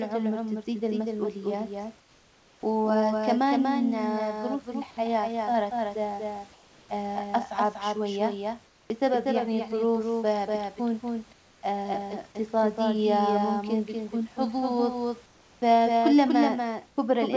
العمر تزيد المسئوليات، وكمان ظروف الحياة صارت أصعب شوية بسبب يعني الظروف بتكون إقتصادية، ممكن بتكون حظوظ، فكلما كبر